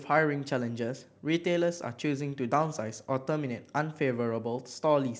hiring challenges retailers are choosing to downsize or terminate unfavourable store